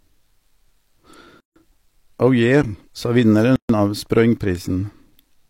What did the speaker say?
Oh yeah, sa vinneren av Sproingprisen.